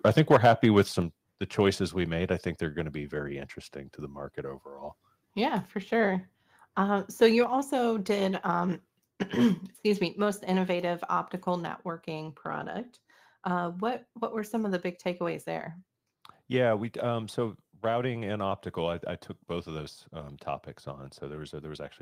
I think we're happy with some the choices we made. I think they're going to be very interesting to the market overall. Yeah, for sure. Uh, so you also did um, excuse me, most innovative optical networking product. Uh, what what were some of the big takeaways there? Yeah, we um, so routing and optical. I, I took both of those um, topics on. So there was a, there was actually